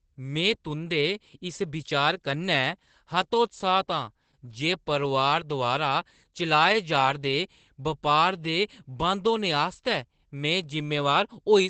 में तुंʼदे इस बिचार कन्नै हतोत्साहत आं जे परोआर द्वारा चलाए जा 'रदे बपार दे बंद होने आस्तै में जिम्मेवार होई